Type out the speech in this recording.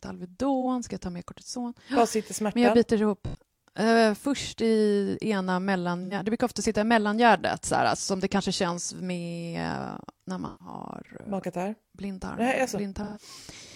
Alvedon, ska jag ta mer kortison? Var sitter smärtan? Men jag biter ihop. Uh, först i ena mellangärdet. Det brukar ofta sitta i mellangärdet, så här, alltså, som det kanske känns med uh, när man har uh, Blindtarm.